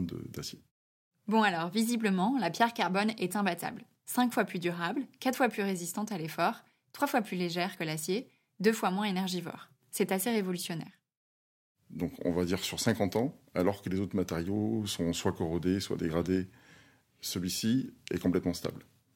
d'acier. Bon alors, visiblement, la pierre carbone est imbattable. 5 fois plus durable, 4 fois plus résistante à l'effort, 3 fois plus légère que l'acier, 2 fois moins énergivore. C'est assez révolutionnaire. Donc on va dire sur 50 ans, alors que les autres matériaux sont soit corrodés, soit dégradés, celui-ci est complètement stable